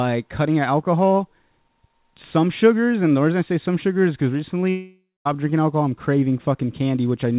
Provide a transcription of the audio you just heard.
by cutting out alcohol some sugars, and the reason I say some sugars is because recently, stopped drinking alcohol, I'm craving fucking candy, which I